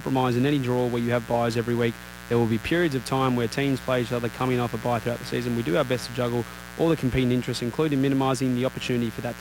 compromise in any draw where you have byes every week. There will be periods of time where teams play each other coming off a bye throughout the season. We do our best to juggle all the competing interests, including minimising the opportunity for that